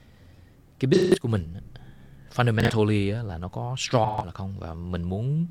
cái business của mình fundamentally là nó có strong hay là không và mình muốn